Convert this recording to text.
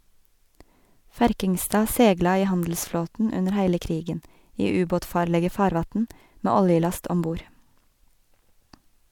Ferkingstad segla i handelsflåten under heile krigen, i ubåtfarlege farvatn, med oljelast om bord.